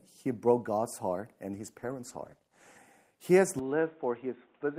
he broke God's heart and his parents' heart. He has lived for his physical